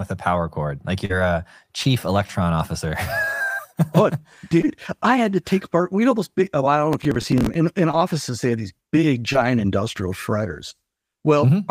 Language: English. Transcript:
with a power cord. Like you're a chief electron officer. oh, dude, I had to take apart. We'd almost big. Oh, I don't know if you ever seen them in, in offices. They have these big, giant industrial shredders. Well, mm -hmm.